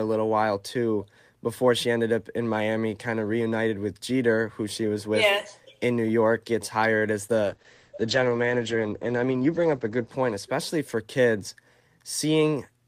a little while too before she ended up in Miami, kind of reunited with Jeter, who she was with yes. in New York, gets hired as the the general manager and, and I mean you bring up a good point, especially for kids, seeing